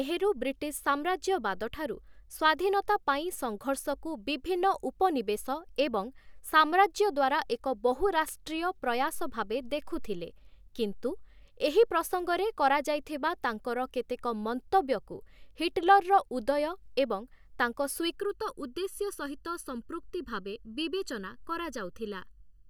Nehru British ସାମ୍ରାଜ୍ୟବାଦଠାରୁ ସ୍ୱାଧୀନତା ପାଇଁ ସଂଘର୍ଷକୁ ବିଭିନ୍ନ ଉପନିବେଶ ଏବଂ ସାମ୍ରାଜ୍ୟ ଦ୍ୱାରା ଏକ ବହୁରାଷ୍ଟ୍ରୀୟ ପ୍ରୟାସ ଭାବେ ଦେଖୁଥିଲେ କିନ୍ତୁ ଏହି ପ୍ରସଙ୍ଗରେ କରାଯାଇଥିବା ତାଙ୍କର କେତେକ ମନ୍ତବ୍ୟକୁ ହିଟଲରର ଉଦୟ ଏବଂ ତାଙ୍କ ସ୍ୱୀକୃତ ଉଦ୍ଦେଶ୍ୟ ସହିତ ସଂପୃକ୍ତି ଭାବେ ବିବେଚନା କରାଯାଉଥିଲା ।